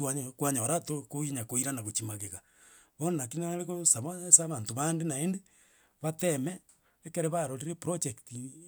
twanye kwanyora tokoinya koirana gochi magega, bono naki naregosaba ase abanto bande naende, bateme ekere barorire eprojectiii